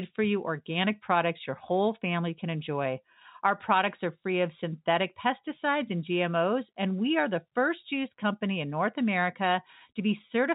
for you organic products your whole family can enjoy. Our products are free of synthetic pesticides and GMOs, and we are the first juice company in North America to be